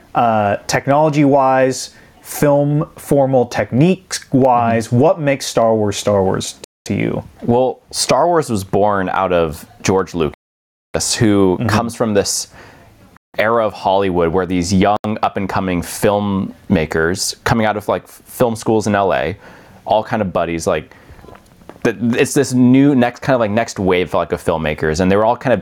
uh, technology wise, film formal techniques wise, mm-hmm. what makes Star Wars Star Wars to you? Well, Star Wars was born out of George Lucas, who mm-hmm. comes from this era of Hollywood where these young up and coming filmmakers coming out of like film schools in LA, all kind of buddies like it's this new next kind of like next wave like of filmmakers and they were all kind of